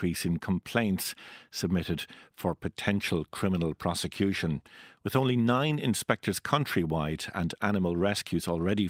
in complaints submitted for potential criminal prosecution. With only nine inspectors countrywide and animal rescues already